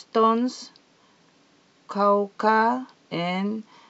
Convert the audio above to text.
Astons Koka and